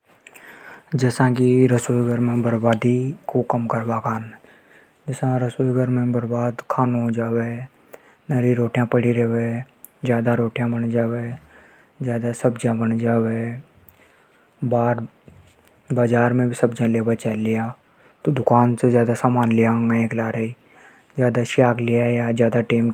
रसोई में खाना की बर्बादी रोक बा काने। नरी रोटियां पड़ी रेवे। ज्यादा रोटियां बण जा। बाजार में से ज्यादा साग सब्जी ले आया